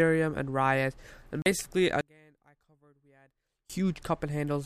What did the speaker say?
Ethereum and Riot. And basically, again, I covered we had huge cup and handles,